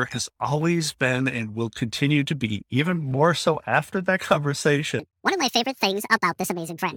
has always been and will continue to be, even more so after that conversation, one of my favorite things about this amazing friend.